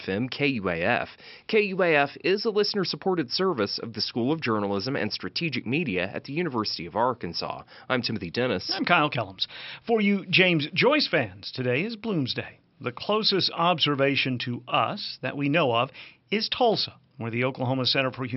KUAF. KUAF is a listener supported service of the School of Journalism and Strategic Media at the University of Arkansas. I'm Timothy Dennis. I'm Kyle Kellums. For you James Joyce fans, today is Bloomsday. The closest observation to us that we know of is Tulsa, where the Oklahoma Center for